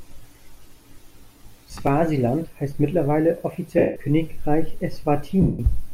Swasiland heißt mittlerweile offiziell Königreich Eswatini.